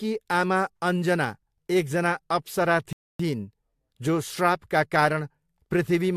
आमा अञ्जना एकजना अप्सरा थिइन् जो श्रापका कारण पृथ्वीमा